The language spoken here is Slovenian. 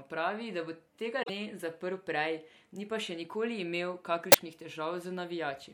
pravi, da bo tega dne zaprl prej, ni pa še nikoli imel kakšnih težav z navijači.